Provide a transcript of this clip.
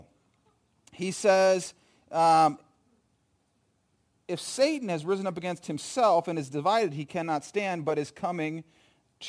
He says, um, if Satan has risen up against himself and is divided, he cannot stand, but is coming